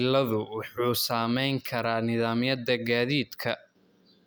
cimiladu wuxuu saameyn karaa nidaamyada gaadiidka.